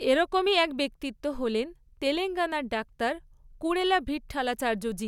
এরকমই এক ব্যক্তিত্ব হলেন তেলেঙ্গানার ডাক্তার কুরেলা ভিটঠালাচার্য জি।